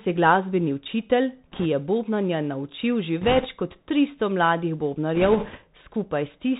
je glasbeni učitelj, ki je bobnanja naučil že več kot tristo mladih bobnarjev, skupaj s